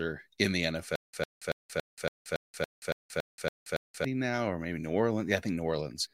are in the NFL, now, or maybe New Orleans. Yeah, I think New Orleans.